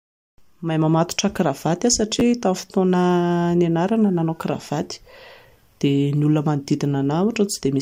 Mahay mamatotra karavato aho satria tamin'ny fotoana nianarana nanao karavato, dia ny olona manodidina ahy ohatran'ny tsy dia